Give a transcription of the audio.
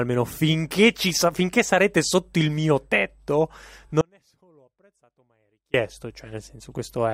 almeno finché, sa- finché, sarete sotto il mio tetto, non richiesto. Cioè, nel senso, questo